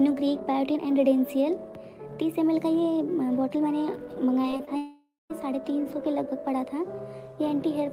fenugreek biotin and redensyl तीस M का ये बॉटल मैंने मंगाया था साढ़े तीन सौ के लगभग पड़ा था ये एंटी हेयर